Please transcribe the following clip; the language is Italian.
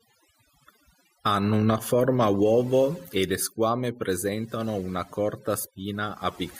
Hanno una forma a uovo e le squame presentano una corta spina